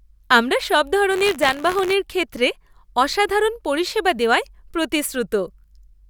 আমরা সব ধরনের যানবাহনের ক্ষেত্রে অসাধারণ পরিষেবা দেওয়ায় প্রতিশ্রুত।